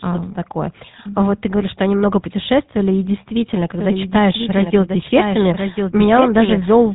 Что-то а. такое. Mm-hmm. Вот ты говоришь, что они много путешествовали, и действительно, когда читаешь раздел с десертами, меня он даже ввел